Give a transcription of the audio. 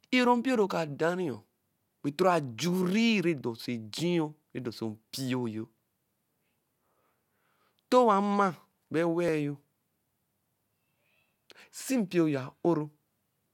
I-o-ro mpio rɔ ɔka da riɔ bɛ ɔtɔrɔ ajun rɛ dɔ osẹ eji yo, rɛ dɔ oso mpio yo. Tc awa ma ebo ewe-e yo, sɛ mpio yo a’ro,